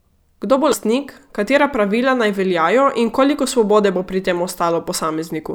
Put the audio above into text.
Kdo bo lastnik, katera pravila naj veljajo in koliko svobode bo pri tem ostalo posamezniku?